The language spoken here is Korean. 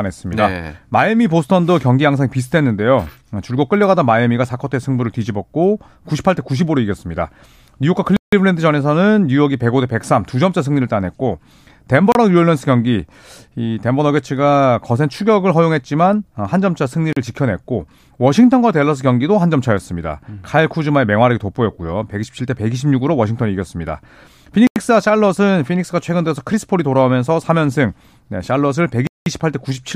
따냈습니다. 네. 마이애미 보스턴도 경기 양상이 비슷했는데요. 줄곧 끌려가던 마이애미가 4쿼터의 승부를 뒤집었고 98대 95로 이겼습니다. 뉴욕과 클리블랜드 전에서는 뉴욕이 105대 103 두점째 승리를 따냈고 덴버랑 뉴올런스 경기 이 덴버 너게츠가 거센 추격을 허용했지만 어, 한 점차 승리를 지켜냈고 워싱턴과 댈러스 경기도 한 점 차였습니다. 음. 칼 쿠즈마의 맹활약이 돋보였고요. 127대 126으로 워싱턴이 이겼습니다. 피닉스와 샬럿은 피닉스가 최근 들어서 크리스폴이 돌아오면서 3연승 네, 샬럿을 128대 97로